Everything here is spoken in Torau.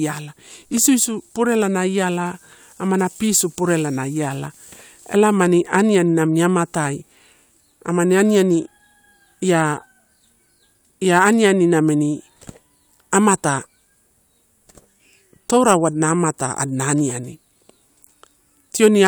iala, isuisu purela na iala, amana pisu purela na iala ela amaniani ani amini amatai, amani aniani ia, ia aniani namini amata torau a mata adina aniani. Tioni